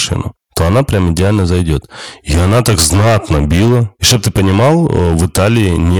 машину, то она прям идеально зайдет. И она так знатно била. И чтобы ты понимал, э, в Италии